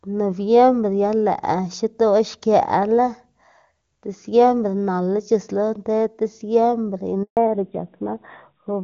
nobiembre ya lëꞌ xidoꞌ xkëꞌla, diciembre nal‑la c̲h̲uslo nter diciembre, enero c̲h̲ak nal